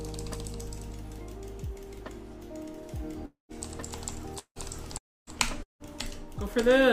Go for this!